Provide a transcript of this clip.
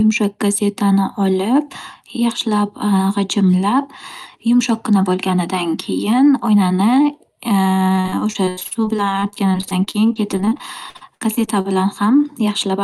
tokchaga qoshiq, vilka va pichoqlarni qo'yish kerak bo'ladi. Undan tashqari, kattaroq o'lchamdagi kosalar va choy ichadigan kosalarni ham